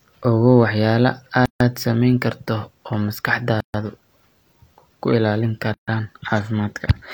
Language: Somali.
Ogow waxyaalaha aad samayn karto oo maskaxdaada ku ilaalin kara caafimaad.